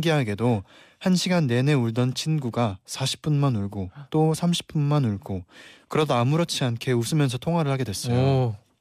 신기하게도 1시간 내내 울던 친구가 40분만 울고 또 30분만 울고 그러다 아무렇지 않게 웃으면서 통화를 하게 됐어요. 오.